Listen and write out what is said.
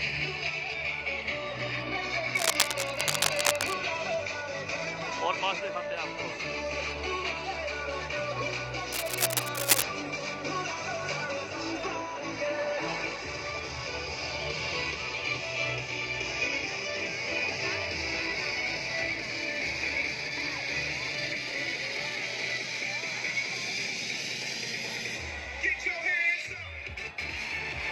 और पास दिखाते हैं आपको